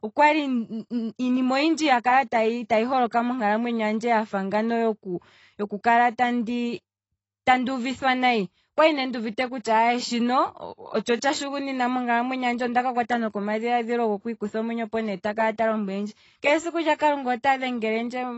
okwali iinima oyindji ya kala tayi holoka monkalamwenyo handje yafa ngaano yoku kala tandi uvithwa nayi, okwali ne nduuvite kutya shino otsho tsha shugunina monkalamwenyo handje, ondaka kwatwa noko madhilaadhilo gokwiikutha omwenyo, opo ne ta kala ta lombwelendje, keesiku ne lyakalunga ota dhengelendje,